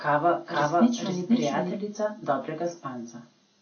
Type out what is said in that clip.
Kava resnično ni prijateljica dobrega spanca.